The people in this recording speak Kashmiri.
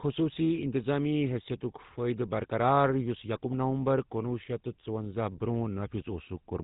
خصوٗصی انتظٲمی حیثیتُک فٲیدٕ برقرار، یُس یکم نومبرکنوہ شتھ ژُونزاہ برٛونٛہہ نافذ اوسُکھ